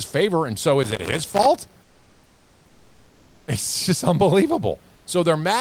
favor, and so is it his fault? It's just unbelievable. So they're mad